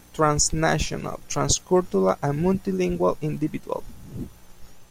'transnational transcultural and multilingual' individual.